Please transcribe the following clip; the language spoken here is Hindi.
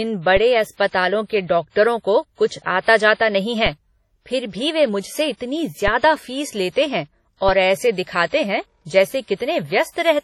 इन बड़े अस्पतालों के डॉक्टरों को कुछ आता जाता नहीं है, फिर भी वे मुझसे इतनी ज़्यादा फीस लेते हैं और ऐसे दिखाते हैं जैसे कितने व्यस्त रहते